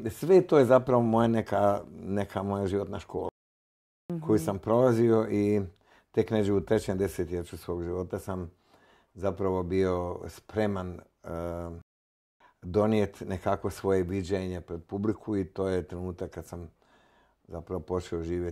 sve to je zapravo moja neka, moja životna škola koju sam prolazio i tek neđu u trećem desetljeću svog života sam zapravo bio spreman eh, donijeti nekako svoje viđenje pred publiku i to je trenutak kad sam zapravo počeo živjeti